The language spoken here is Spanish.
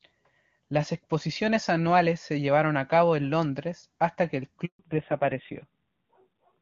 Las exposiciones anuales se llevaron a cabo en Londres hasta que el club desapareció.